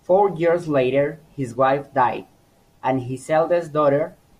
Four years later, his wife died, and his eldest daughter